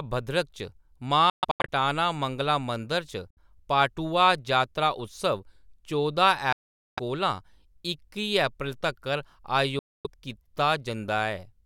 भद्रक च मां पाटाना मंगला मंदर च, पाटुआ जातरा उत्सव चौह्दां कोला इक्की अप्रैल तक्कर आयोजत कीता जंदा ऐ।